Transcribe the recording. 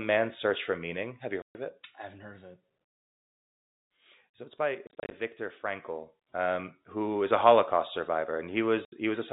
Man's Search for Meaning. Have you of it? I haven't heard of it. So it's by it's by Viktor Frankl, um, who is a Holocaust survivor, and he was he was a